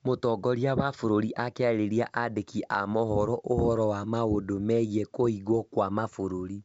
Mũtongoria wa bũrũri akĩarĩria andĩki a mohoro ũhoro wa maũndũ megiĩ kũhingwo kwa mabũrũri